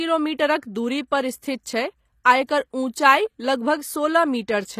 किलोमीटरक दूरी पर स्थित छै आ एकर ऊंचाइ लगभग सोलह मीटर